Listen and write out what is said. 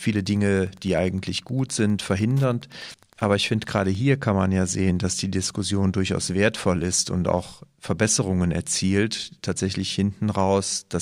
viele Dinge, die eigentlich gut sind, verhindert. Aber ich finde, gerade hier kann man ja sehen, dass die Diskussion durchaus wertvoll ist und auch Verbesserungen erzielt, tatsächlich hinten raus das